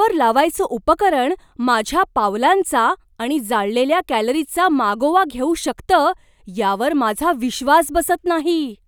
लावायचं उपकरण माझ्या पावलांचा आणि जाळलेल्या कॅलरीजचा मागोवा घेऊ शकतं यावर माझा विश्वास बसत नाही.